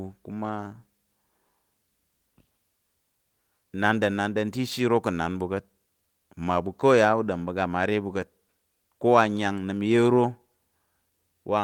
kuma inanɗər inanɗər kuma ishi iro ka̱ nan ɓu ka̱t mmamɓu kawai te u ɗom pa̱ mma re ɓu ka̱t ko nyáng nəm iya̱m iro wa